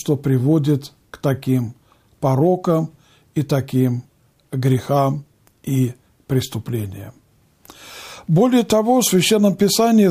что приводит к таким порокам и таким грехам и преступлениям. Более того, в Священном Писании